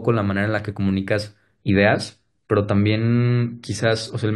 la manera en la que comunicas ideas. pero también quizás, o sea, el